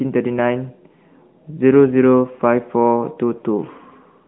thirty nine Zero Zero five four two two